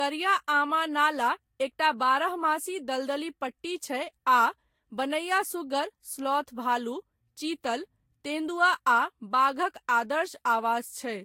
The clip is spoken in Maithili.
करिया आमा नाला एकटा बारहमासी दलदली पट्टी छै आ बनैया सुगर, स्लॉथ भालू, चीतल, तेन्दुआ, आ बाघक आदर्श आवास छै।